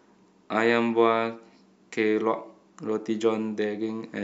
ayam Buah Keluak Roti John Daging and